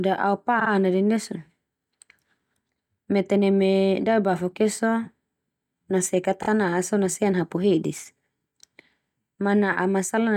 aopan na den ndia so. Mete neme daebafok ia so, na se ka ta na'a so na se an hapu hedis. Ma na'a ma salah